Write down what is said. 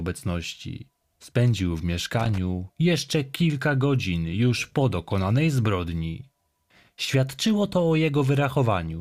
obecności. Spędził w mieszkaniu jeszcze kilka godzin już po dokonanej zbrodni. Świadczyło to o jego wyrachowaniu.